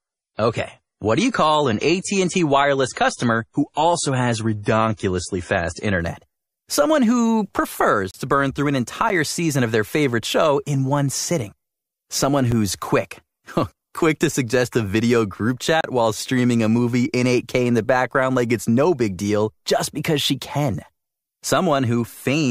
Okay, what do you call an AT&T wireless customer who also has redonkulously fast internet? Someone who prefers to burn through an entire season of their favorite show in one sitting. Someone who's quick. quick to suggest a video group chat while streaming a movie in 8K in the background like it's no big deal just because she can someone who feigns